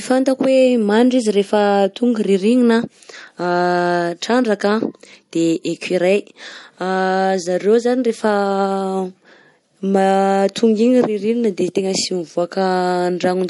fantako hoe mandry izy rehefa tonga rirignina anh: trantranka anh, de écureuil. _x000D_ Zareo zany rehefa ma- tonga igny ririnina de tena sy mivoaka an-dragnon-jareo